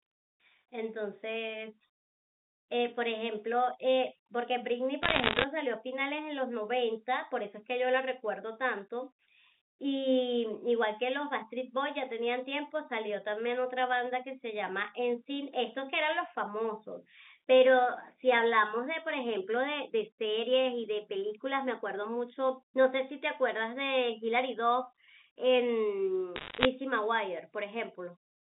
Entonces, eh, por ejemplo, eh, porque Britney, por ejemplo, salió a finales de los 90 por eso es que yo la recuerdo tanto y igual que los Backstreet Boys ya tenían tiempo, salió también otra banda que se llama Sin estos que eran los famosos. Pero si hablamos de, por ejemplo, de, de series y de películas, me acuerdo mucho, no sé si te acuerdas de Hilary Duff en Lizzie McGuire, por ejemplo.